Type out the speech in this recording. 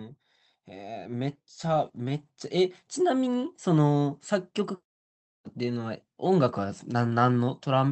ん。えー、めっちゃ、めっちゃ、え、ちなみに、その、作曲っていうのは、音楽は、なん、なんのトラン